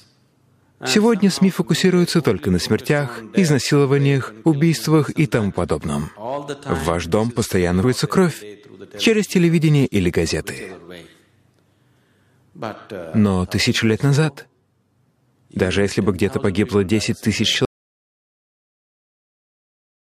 Сегодня СМИ фокусируются только на смертях, изнасилованиях, убийствах и тому подобном. В ваш дом постоянно выплескивается кровь через телевидение или газеты. Но тысячу лет назад, даже если бы где-то погибло 10 тысяч человек,